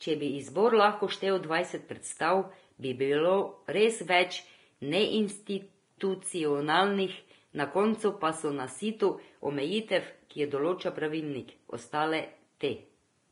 Če bi izbor lahko štel dvajset predstav, bi bilo res več neinstitucionalnih, na koncu pa so na situ omejitev, ki jih določa pravilnik, ostale te.